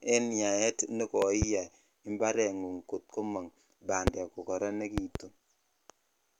en yaet nekoiyai itemm itemm bandek kokoronekitun.